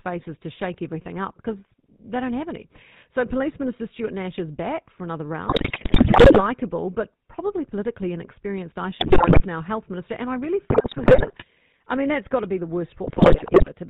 faces to shake everything up because they don't have any. So, Police Minister Stuart Nash is back for another round. The very likeable, but probably politically inexperienced Ayesha Verrall is now Health Minister, and I really feel for her. I mean, that's got to be the worst portfolio ever to